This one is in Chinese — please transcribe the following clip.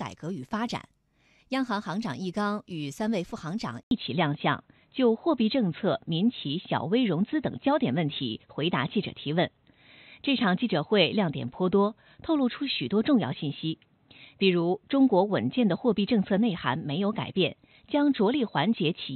改革与发展。央行行长易纲与三位副行长一起亮相，就货币政策、民企、小微融资等焦点问题回答记者提问。这场记者会亮点颇多，透露出许多重要信息，比如中国稳健的货币政策内涵没有改变，将着力缓解企